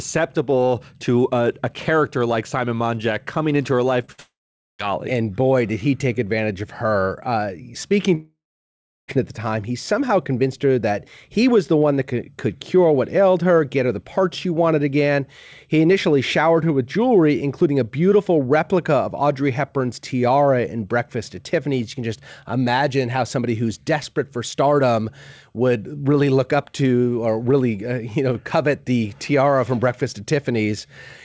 susceptible to a, a, character like Simon Monjack coming into her life, sort Svengali. And and boy, did he take advantage of her. Uh, speaking at the time, he somehow convinced her that he was the one that could, could cure what ailed her, get her the parts she wanted again. He initially showered her with jewelry, including a beautiful replica of Audrey Hepburn's tiara in Breakfast at Tiffany's. You can just imagine how somebody who's desperate for stardom would really look up to or really, uh, you know, covet the tiara from Breakfast at Tiffany's.